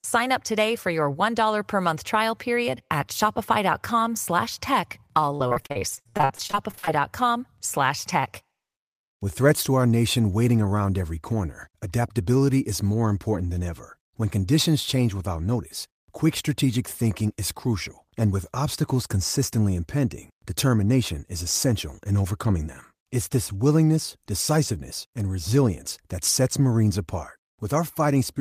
Sign up today for your $1 per month trial period at shopify.com slash tech, all lowercase. That's shopify.com slash tech. With threats to our nation waiting around every corner, adaptability is more important than ever. When conditions change without notice, quick strategic thinking is crucial. And with obstacles consistently impending, determination is essential in overcoming them. It's this willingness, decisiveness, and resilience that sets Marines apart. With our fighting